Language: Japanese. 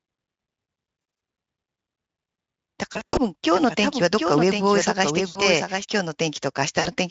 だから多分今日の天気はどっかウェブを探してきて、今日の天気とか明の天